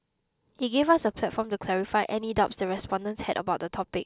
it gave us a platform to clarify any doubts the respondents had about the topic